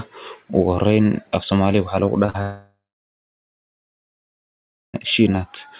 ugu horeyn afsoomali waxaa lagu dhahaa shell nut.